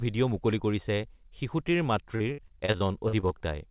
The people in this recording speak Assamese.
ভিডিঅ’ মুকলি কৰিছে শিশুটিৰ মাতৃৰ এজন অধিবক্তাই।